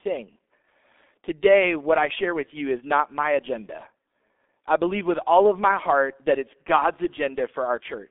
thing. Today, what I share with you is not my agenda. I believe with all of my heart that it's God's agenda for our church.